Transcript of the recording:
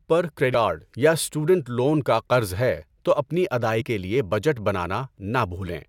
پر credit card یا student loan کا قرض ہے تو اپنی ادائیگی کے لیے بجٹ بنانا نہ بھولیں۔